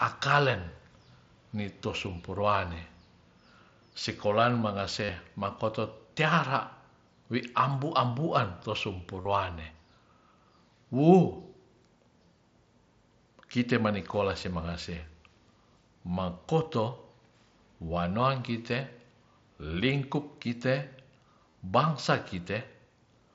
akal-akalan ne'tosompu ruwa'nesikolan mangase makoto tiara wi'ambu-ambuan tosompuroane wu kite manikola simangase makoto wanowang kite lingkup kite bangsa kite